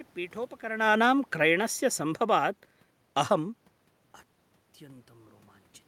पीठोपकरणानां क्रयणस्य सम्भवात् अहं अत्यन्तं रोमाञ्चितः।